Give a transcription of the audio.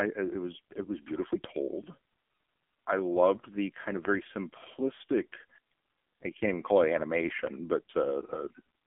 it was it was beautifully told. I loved the kind of very simplistic. I can't even call it animation, but uh, uh